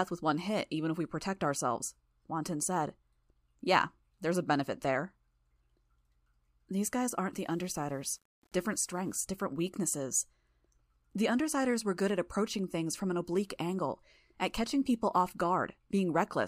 with one hit, even if we protect ourselves, Wanton said. Yeah, there's a benefit there. These guys aren't the Undersiders. Different strengths, different weaknesses. The Undersiders were good at approaching things from an oblique angle, at catching people off guard, being reckless,